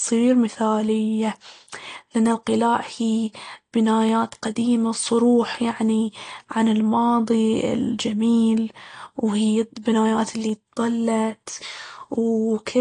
تصير مثالية. لأن القلاع هي بنايات قديمة وصورح يعني عن الماضي الجميل، وهي البنايات اللي ظلت، وكل